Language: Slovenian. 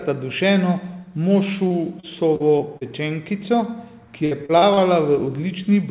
sta dušeno mošusovo pečenkico, ki je plavala v odlični